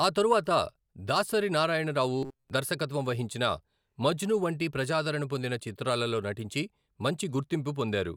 ఆ తరువాత దాసరి నారాయణరావు దర్శకత్వం వహించిన మజ్ను వంటి ప్రజాదరణ పొందిన చిత్రాలలో నటించి మంచి గుర్తింపు పొందారు.